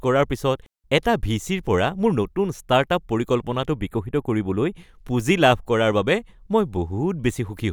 কৰাৰ পিছত এটা ভিচি-ৰ পৰা মোৰ নতুন ষ্টাৰ্ট-আপ পৰিকল্পনাটো বিকশিত কৰিবলৈ পুঁজি লাভ কৰাৰ বাবে মই বহুত বেছি সুখী